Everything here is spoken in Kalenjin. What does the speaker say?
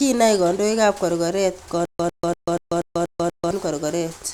Kiinaai kandoikaab korkoreet en korkoreet